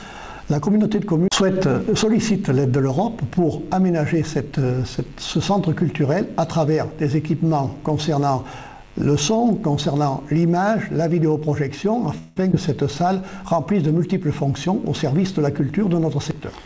la communauté de communes souhaite, euh, sollicite l'aide de l'Europe pour aménager euh, ce centre culturel à travers des équipements concernant le son, concernant l'image, la vidéoprojection, afin que cette salle remplisse de multiples fonctions au service de la culture de notre secteur.